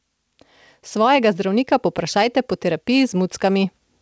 Svojega zdravnika povprašajte po terapiji z muckami.